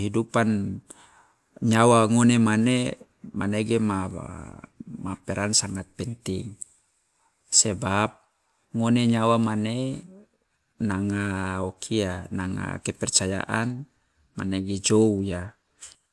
kehidupan nyawa ngone mane manege ma peran sangat penting, sebab ngone nyawa mane nanga o kia nanga kepercayaan manege jou ya,